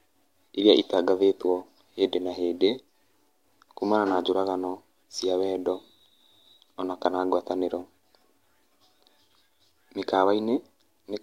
iria itangathĩtwo hĩndĩ, na hĩndĩ, kũmana na njũragano cia wendo, ona kana ngwatanĩro. Mĩkawa- inĩ nĩ